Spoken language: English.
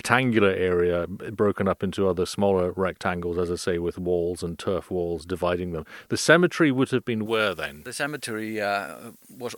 rectangular area broken up into other smaller rectangles, as I say, with walls and turf walls dividing them. The cemetery would have been where then? The cemetery uh, was